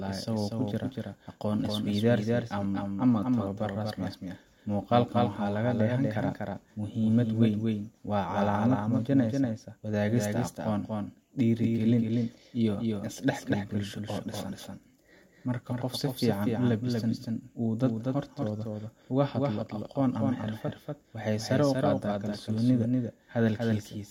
isagoo ku jira aqoon is weydaarsi ama tababar rasmi ah. Muuqaalkan waxaa laga dheehan karaa muhiimad weyn waa calaamad muujinaysa wadaagista aqoon, dhiirrigelin iyo is dhexgal bulsho oo dhisan. Marka qof si fiican u labisan uu dad hortooda uga hadlo aqoon ama xirfad, waxay sare u qaaddaa kalsoonida hadalkiisa,